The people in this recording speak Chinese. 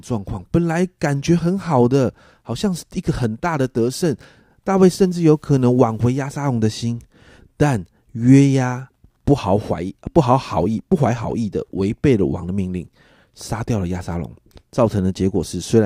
状况。本来感觉很好的，好像是一个很大的得胜，大卫甚至有可能挽回亚撒龙的心，但。约押不好怀不好好意不怀好意的违背了王的命令，杀掉了亚沙龙，造成的结果是虽